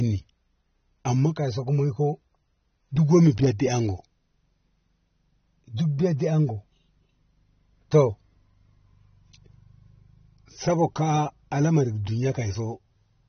ni amma kaiso ku mai ko du gommi biya di engo duk biya di engo to sabokka a lamar duniya kaiso